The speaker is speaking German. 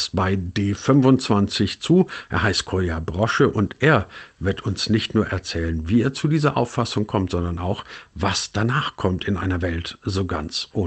bei D25 zu. Er heißt Kolja Brosche und er wird uns nicht nur erzählen, wie er zu dieser Auffassung kommt, sondern auch, was danach kommt in einer Welt so ganz